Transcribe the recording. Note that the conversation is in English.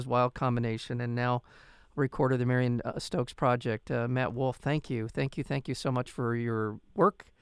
Wild Combination, and now recorder the Marion uh, Stokes Project. Uh, Matt Wolf, thank you, thank you, thank you so much for your work,